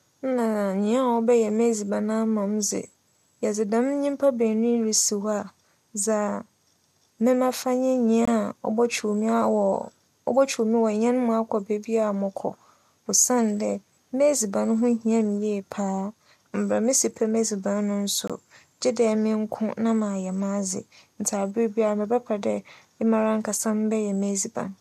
nna nyia ͻbɛyɛ m'edziban ama me dze, medze dɛm nyimpa beenu yi risi hͻ dze a, dza mebɛfa nye nyia obotwuw me wͻ hɛn mu akͻ bea biara mobͻkͻ osiandɛ m'edziban ho hia me yie paa. Mbrɛ misi pɛ m'edziban no nso, gyedɛ emi nko na mayɛ m'adze ntsi aber biara mebɛpɛ dɛ emi mara ankasa mebɛyɛ m'edziban.